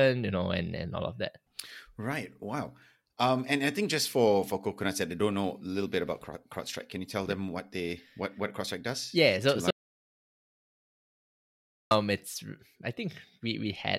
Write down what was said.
you know and and all of that right wow um, and I think just for for coconuts that they don't know a little bit about CrowdStrike, can you tell them what they what what CrowdStrike does? Yeah, so so Um, it's I think we we had